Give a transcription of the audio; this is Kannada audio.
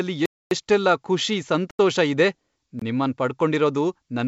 ಎಷ್ಟೆಲ್ಲ ಖುಷಿ, ಸಂತೋಷ ಇದೆ. ನಿಮ್ಮನ್ ಪಡ್ಕೊಂಡಿರದು ನನ್